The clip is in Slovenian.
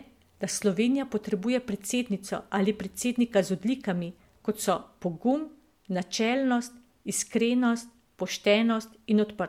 da Slovenija potrebuje predsednico ali predsednika z odlikami, kot so pogum, načelnost, iskrenost, poštenost in